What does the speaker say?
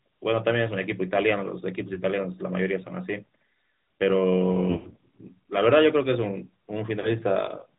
Bueno, también es un equipo italiano. Los equipos italianos, la mayoría son así. Pero la verdad yo creo que es un, un finalista